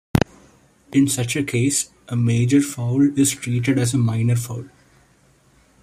In such a case, a major foul is treated as a minor foul.